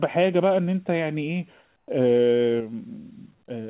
بحاجة بقى ان انت يعني ايه آم، آم،